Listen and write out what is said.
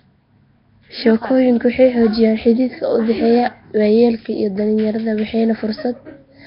Sheekooyinku waxay xoojiyaan xidhiidhka u dhexeeya waayeelka iyo dhallinyarada waxayna